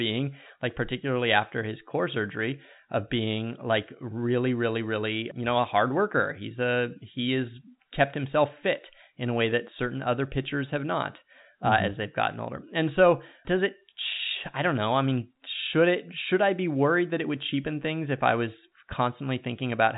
being like particularly after his core surgery of being like really really really, you know, a hard worker. He's a he is kept himself fit in a way that certain other pitchers have not uh, mm-hmm. as they've gotten older. And so does it I don't know. I mean, should it should I be worried that it would cheapen things if I was constantly thinking about